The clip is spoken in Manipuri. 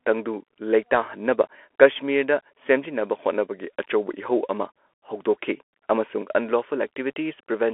ꯇꯪꯗꯨ ꯂꯩꯇꯥꯍꯟꯅꯕ ꯀꯁꯃꯤꯔꯗ ꯁꯦꯝꯖꯤꯟꯅꯕ ꯍꯣꯠꯅꯕꯒꯤ ꯑꯆꯧꯕ ꯏꯍꯧ ꯑꯃ ꯍꯧꯗꯣꯛꯈꯤ ꯑꯃꯁꯨꯡ ꯑꯟꯂꯣꯐꯨꯜ ꯑꯦꯛꯇꯤꯕꯤꯇꯤꯁ ꯄ꯭ꯔꯤꯚꯦꯟꯁꯟ